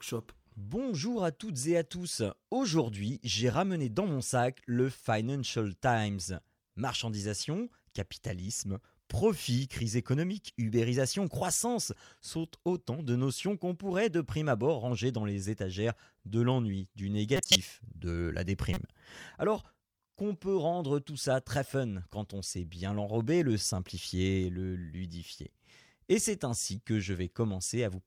Workshop. Bonjour à toutes et à tous. Aujourd'hui, j'ai ramené dans mon sac le Financial Times. Marchandisation, capitalisme, profit, crise économique, ubérisation, croissance sont autant de notions qu'on pourrait de prime abord ranger dans les étagères de l'ennui, du négatif, de la déprime. Alors, qu'on peut rendre tout ça très fun quand on sait bien l'enrober, le simplifier, le ludifier. Et c'est ainsi que je vais commencer à vous